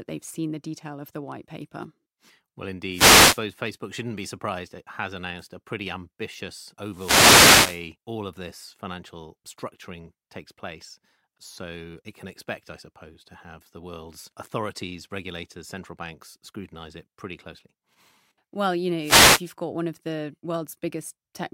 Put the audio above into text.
they've seen the detail of the white paper. Well, indeed. I suppose Facebook shouldn't be surprised. It has announced a pretty ambitious overhaul of the way all of this financial structuring takes place. So it can expect, I suppose, to have the world's authorities, regulators, central banks scrutinize it pretty closely. Well, you know, if you've got one of the world's biggest tech